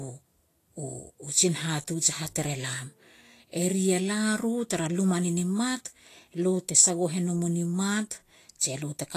bu u-u jin hatuj hat er elam, "Eri e la ru tara luma ni nimat, lo te sagoh e nom u nimat, jia lo te ka